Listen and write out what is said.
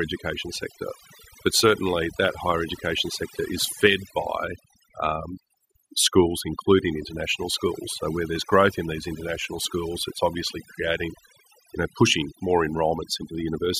education sector, but certainly that higher education sector is fed by um, schools, including international schools. So where there's growth in these international schools, it's obviously creating, you know, pushing more enrolments into the university